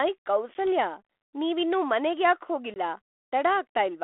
Hi Kausalya, ನೀವಿನ್ನೂ ಮನೆಗ್ ಯಾಕ್ ಹೋಗಿಲ್ಲ? ತಡ ಆಗ್ತಾ ಇಲ್ವಾ?